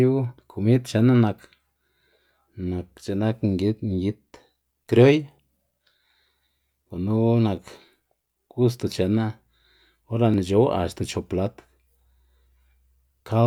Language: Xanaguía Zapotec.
komid chenná nak nak c̲h̲inak ngid ngid krioy gunu nak gusto chenná, or lë'ná c̲h̲ow axta chop plat kald